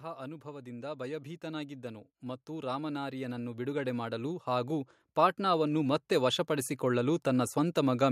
ಅನುಭವದಿಂದ ಭಯಭೀತನಾಗಿದ್ದನು ಮತ್ತು ರಾಮನಾರಿಯನನ್ನು ಬಿಡುಗಡೆ ಮಾಡಲು ಹಾಗೂ ಪಾಟ್ನಾವನ್ನು ಮತ್ತೆ ವಶಪಡಿಸಿಕೊಳ್ಳಲು ತನ್ನ ಸ್ವಂತ ಮಗ